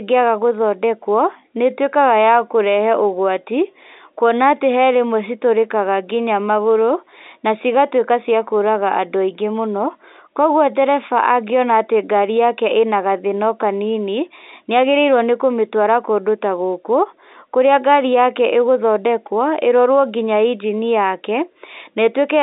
ingiaga gũthondekwo, nĩituikaga ya kũrehe ũgwati, kwona atĩ kwĩ rĩmwe citũrĩkaga nginya maguru, nacigatuika cia kũraga andũ aingĩ mũno, Koguo ndereba angiona atĩ ngari yake ĩna gathĩna o kanini, nĩagĩrĩirwo nĩ kũmĩtwara kũndũ ta gũkũ, kũrĩa ngari yake igũthondekwo, irirwo nginya inji ni yake, na ĩtuĩke